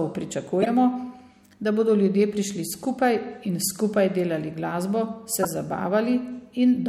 pričakujemo, da bodo ljudje prišli skupaj in skupaj delali glasbo, se zabavali in